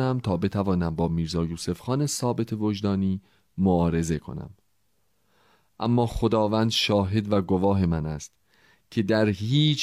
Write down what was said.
تا بتوانم با میرزا یوسف خان ثابت وجدانی معارزه کنم اما خداوند شاهد و گواه من است که در هیچ